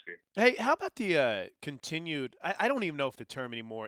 Hey, how about the uh, continued? I, I, don't even know if the term anymore